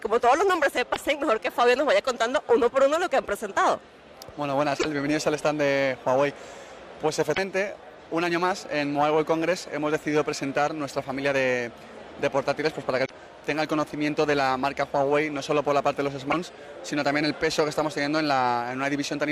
como todos los nombres se parecen, mejor que Fabio nos vaya contando uno por uno lo que han presentado. Bueno, buenas, tal? Bienvenidos al stand de Huawei. Pues efectivamente, un año más en Mobile World Congress hemos decidido presentar nuestra familia de de portátiles pues para que tenga el conocimiento de la marca Huawei, no solo por la parte de los smartphones, sino también el peso que estamos teniendo en, una división tan